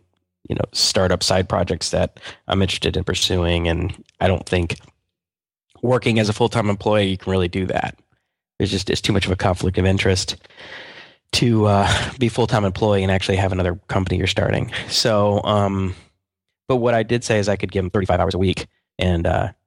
you know startup side projects that I'm interested in pursuing, and I don't think working as a full time employee you can really do that. It's just it's too much of a conflict of interest to uh, be full time employee and actually have another company you're starting. So, um, but what I did say is I could give them 35 hours a week and uh,